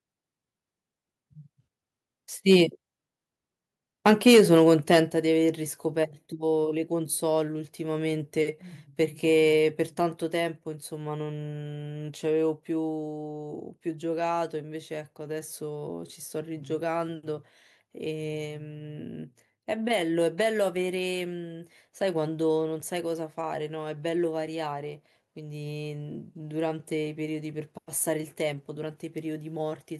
sì. Anche io sono contenta di aver riscoperto le console ultimamente perché per tanto tempo insomma non ci avevo più, più giocato, invece ecco adesso ci sto rigiocando e mm, è bello, è bello avere, mm, sai quando non sai cosa fare, no? È bello variare, quindi mm, durante i periodi per passare il tempo, durante i periodi morti,